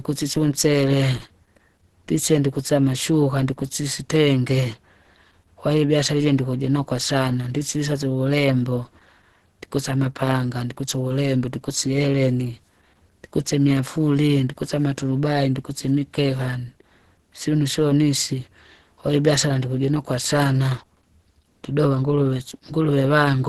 ndikusise unsere, ndisie ndikusise amashuka ndikusise itenge, kwahiyo ibiasara iji ndikujinoka sana ndisisa sikulembo, ndikuse amapanga, ndikuse uvurembo, ndikuse ieleni, ndikuse imyafuri, ndikuse amaturubai, ndikuse imikekan, syinu syonisi, koo ibiasara ndikujinokwa sana, tudowe nguruwesu nguruwe vangu,